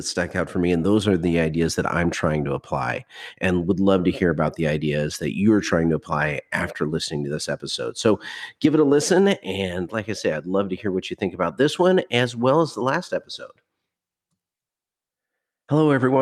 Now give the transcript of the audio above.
stuck out for me. And those are the ideas that I'm trying to apply and would love to hear about the ideas that you're trying to apply after listening to this episode. So give it a listen. And like I said, I'd love to hear what you think about this one as well as the last episode. Hello, everyone.